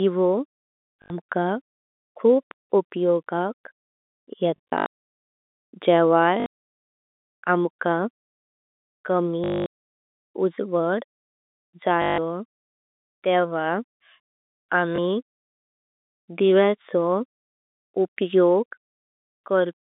दिवो आमका खूब उपयोगाक येता। जेवय आमका कामी उजवाड जायत। आसता तेव्हा आमी दिव्याचो उपयोग करतो।